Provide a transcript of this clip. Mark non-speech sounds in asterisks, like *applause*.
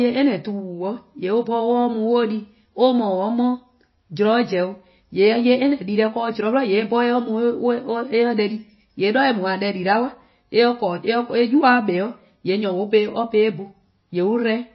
oe any tu-buo 'kpa zorn :yee' or 'bhorn or 'ye mu or 'ye or di. Or :mor or se-a 'mo zorn zen-a, :yee' :mor or 'ye any dii-deh 'de zorn 'bli :yee' or 'bhorn or 'ye 'de mu *hesitation* or 'ye deh di. :yee' 'de :dha or mu-a deh di 'da *hesitation* :mor or 'yuba kpa 'de :yee' nyor 'nor *hesitation* po-eh bhu :yee' or 'dba-or.